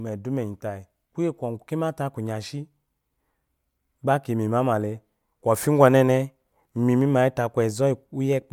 mu eduma enyi tayi, kuye kwogu kima te aku inya shi gba kiyi memama le, kofi ngu onéné imi mi mayite aku énzo iyi